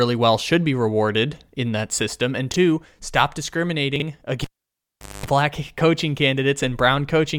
really well should be rewarded in that system. And two, stop discriminating against black coaching candidates and brown coaching